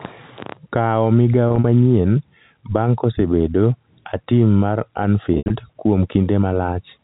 kawo migawo manyien bang' kosebedo a tim mar Anfield kuom kinde malach